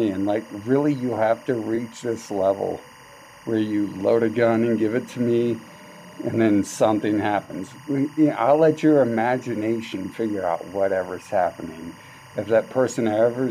And like, really, you have to reach this level where you load a gun and give it to me, and then something happens. We, you know, I'll let your imagination figure out whatever's happening. If that person ever